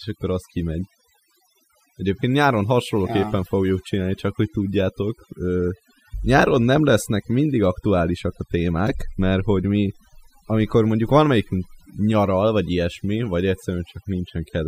és akkor az kimegy. Egyébként nyáron hasonlóképpen ja. fogjuk csinálni, csak hogy tudjátok. Ö, nyáron nem lesznek mindig aktuálisak a témák, mert hogy mi, amikor mondjuk valamelyikünk nyaral, vagy ilyesmi, vagy egyszerűen csak nincsen kedvünk,